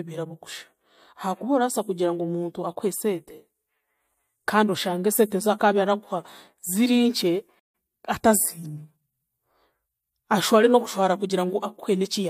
ebirabo kusha. Haakuba oraasa kugira ngu omuntu akuhe esente kandi oshange esente zaakaabiire arakuha ziri nkye, ataziine ashware n'okushwara kugira ngu akuhe n'eki